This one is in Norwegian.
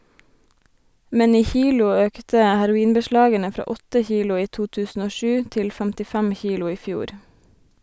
Men i kilo økte heroinbeslagene fra 8 kilo i 2007 til 55 kilo i fjor.